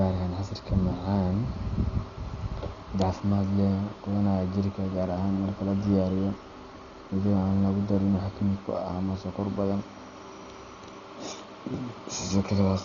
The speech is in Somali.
arkaan casiirka macaan mid caafimaad leh oo quudinaya jirka, gaar ahaan marka la diyaariyo iyadoo aan lagu darin wax kiimiko ah ama sokor badan. Sidoo kale, waa